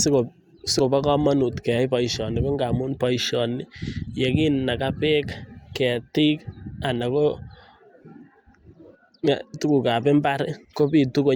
yeginaga beek ketik anan ko tukuk ab imbar kobitu